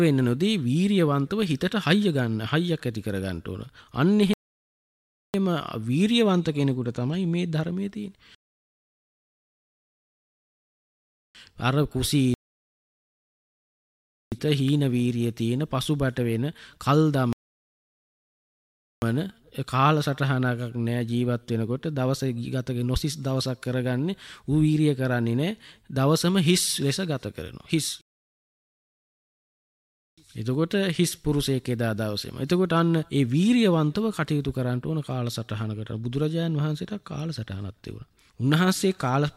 වෙන්න නොදී වීරියවන්තව හිතට හයිය ගන්න, හයියක් ඇති කර ගන්න ඕන. අන්න එහෙම වීරියවන්ත කෙනෙකුට තමයි මේ ධර්මයේ තියෙන්නේ. අර කුසීත, හීන වීරිය තියෙන, පසුබට වෙන, කල් දමන කාල සටහනක් නෑ ජීවත් වෙනකොට දවස ගතගේ නොසිස් දවසක් කරගන්නේ ඌ වීරිය කරන්නේ නෑ දවසම හිස් ලෙස ගත කරනවා හිස් එතකොට හිස් පුරුෂයෙක් එදා දවසේම. එතකොට අන්න ඒ වීරියවන්තව කටයුතු කරන්න ඕන කාල සටහනකට බුදුරජාණන් වහන්සේට කාල සටහනක් තිබුණා. උන්වහන්සේ කාල